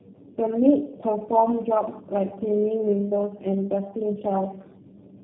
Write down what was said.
the maid performed jobs like cleaning windows and dusting shelves